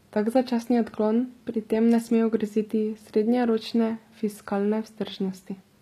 Tak začasni odklon pri tem ne sme ogroziti srednjeročne fiskalne vzdržnosti.